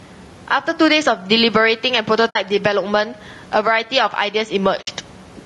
after two days of deliberating and prototype development a variety of ideas emerged